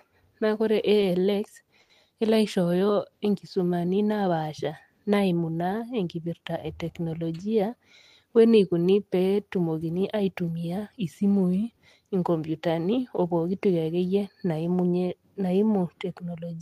naa kore ALX kelo aishooyo enkisumani napaasha naimu naa enkipirrta e teknolojia weneikoni petumokini aitumia isimui inkompiutani opokitoki akeyie naimunyie naimu teknolojia.